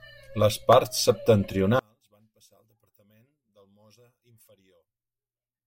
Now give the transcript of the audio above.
Les parts septentrionals van passar al departament del Mosa Inferior.